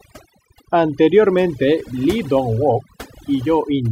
Anteriormente Lee Dong-wook y Yoo